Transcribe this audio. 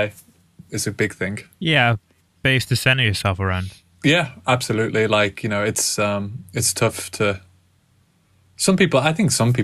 is a big thing. Yeah, base to center yourself around. Yeah, absolutely. Like you know, it's um, it's tough to. Some people, I think, some